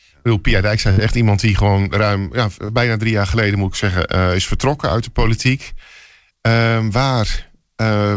Ik Pia Dijkstra is echt iemand die gewoon ruim... Ja, bijna drie jaar geleden, moet ik zeggen, is vertrokken uit de politiek. Ehm, waar, ehm,